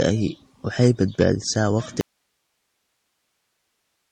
ahi waxay badbaadisaa wakhtiga